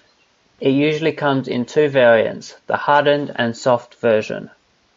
It usually comes in two variants: the hardened and soft version.